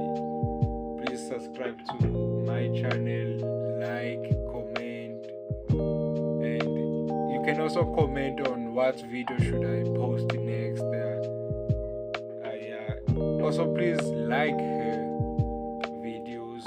please subscribe to my channel, like, comment, and you can also comment on what video should I post next also please like her videos